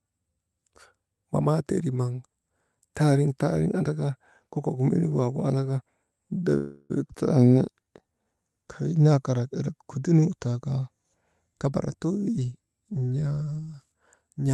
Mama teri maŋ taariŋ taa riŋ an «Hesitation»